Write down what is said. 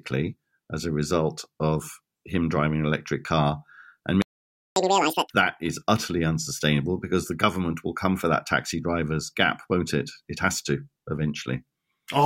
as a result of him driving an electric car and made me realize that that is utterly unsustainable because the government will come for that taxi driver's gap, won't it? It has to eventually.